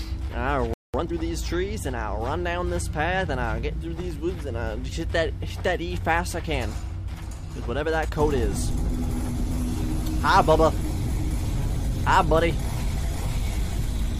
I'll run through these trees, and I'll run down this path, and I'll get through these woods, and I'll hit that, hit that E fast I can. Cause whatever that code is. Hi, Bubba. Hi, buddy.